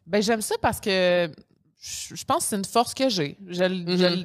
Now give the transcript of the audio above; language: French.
Ben, j'aime ça parce que je pense que c'est une force que j'ai. Je, mhm.